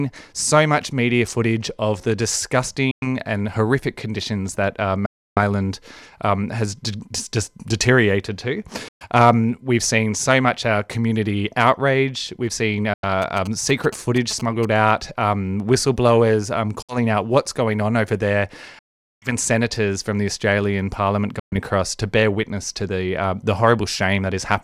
so much media footage of the disgusting and horrific conditions that uh, Manus Island um, has deteriorated to. Um, we've seen so much uh, community outrage. We've seen uh, um, secret footage smuggled out, um, whistleblowers um, calling out what's going on over there, senators from the Australian Parliament going across to bear witness to the, uh, the horrible shame that is happening